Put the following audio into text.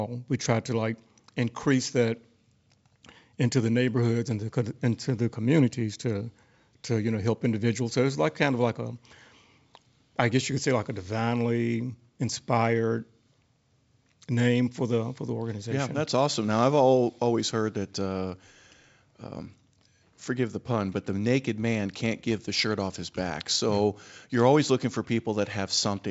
we try to like increase that into the neighborhoods and into the communities to to you know help individuals. So it's like kind of like a I guess you could say like a divinely inspired name for the for the organization. Yeah, that's awesome. Now I've all, always heard that. Uh, um, forgive the pun, but the naked man can't give the shirt off his back. So yeah. you're always looking for people that have something.